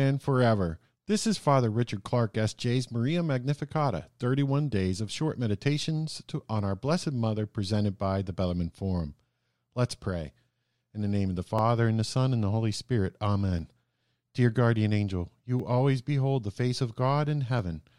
and forever. This is Father Richard Clarke S.J.'s Maria Magnificata, 31 Days of Short Meditations to, on Our Blessed Mother, presented by the Bellarmine Forum. Let's pray. In the name of the Father, and the Son, and the Holy Spirit. Amen. Dear guardian angel, you always behold the face of God in heaven,